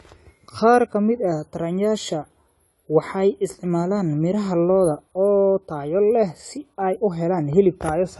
Qaar ka mid ah taranayaasha waxay isticmaalaan miraha lo'da oo tayo leh si ay u helaan hilib tayo